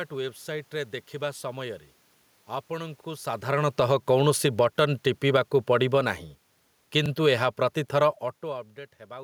ୱେବ୍‌ସାଇଟ୍‌ରେ ଦେଖିବା ସମୟରେ, ଆପଣଙ୍କୁ ସାଧାରଣତଃ କୌଣସି ବଟନ୍ ଟିପିବାକୁ ପଡ଼ିବ ନାହିଁ, କିନ୍ତୁ ଏହା ପ୍ରତି ଥର ଅଟୋଅପ୍‌ଡେଟ୍‌ ହେବା